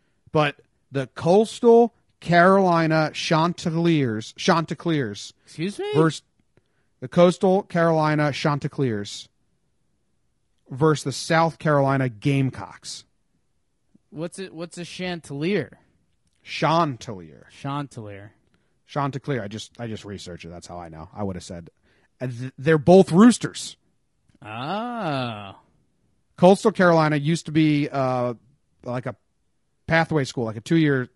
But the Coastal Carolina Chanticleers, Chanticleers. Excuse me. Versus the Coastal Carolina Chanticleers versus the South Carolina Gamecocks. What's it? What's a Chanticleer? Chantelier, Chantelier, Chanticleer. I just I just researched it. That's how I know. I would have said uh, th- they're both roosters. Oh. Coastal Carolina used to be uh, like a pathway school, like a two-year